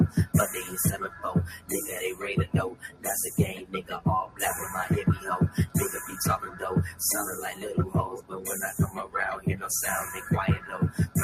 but they ain't selling bow. Nigga, they ready to go. that's a game, nigga, all black with my hippie hoe. Nigga be talking though, sounding like little hoes, but when I come around, hear no sound, they quiet though.